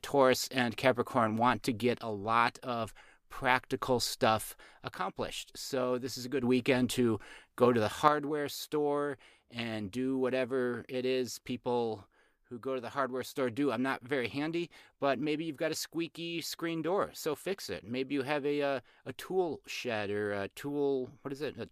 Taurus and Capricorn want to get a lot of practical stuff accomplished. So, this is a good weekend to go to the hardware store and do whatever it is people who go to the hardware store do. I'm not very handy, but maybe you've got a squeaky screen door, so fix it. Maybe you have a a, uh, a tool shed or a tool what is it? A